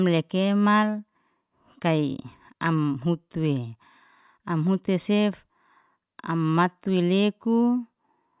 amlekemal ikay am hutwe, am hute sef am mattui leku,